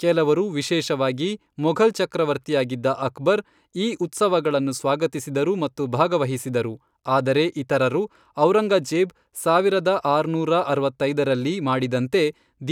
ಕೆಲವರು, ವಿಶೇಷವಾಗಿ ಮೊಘಲ್ ಚಕ್ರವರ್ತಿಯಾಗಿದ್ದ ಅಕ್ಬರ್, ಈ ಉತ್ಸವಗಳನ್ನು ಸ್ವಾಗತಿಸಿದರು ಮತ್ತು ಭಾಗವಹಿಸಿದರು, ಆದರೆ ಇತರರು, ಔರಂಗಜೇಬ್ ಸಾವಿರದ ಆರುನೂರ ಅರವತ್ತೈದರಲ್ಲಿ ಮಾಡಿದಂತೆ,